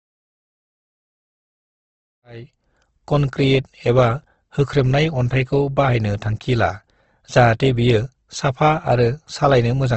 लामाफोरनि थाखाय हांगार अन्थाइ, कनक्रिट, एबा होख्रेमनाय अनथाइखौ बाहायनो थांखि ला जाहाते बेयो साफा आरो सालायनो मोजां